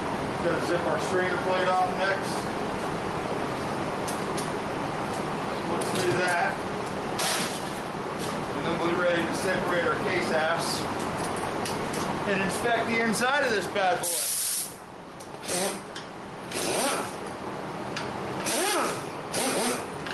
Gonna zip our strainer plate off next. So let's do that. And then we're ready to separate our case halves and inspect the inside of this bad boy.